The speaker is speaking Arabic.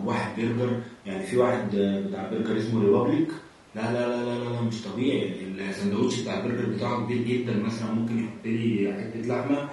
واحد برجر يعني في واحد آه، بتاع برجر اسمه ريبابليك لا لا لا لا لا لا مش طبيعي الساندوتش بتاع البرجر بتاعه كبير جدا مثلا ممكن يحط لي حته لحمه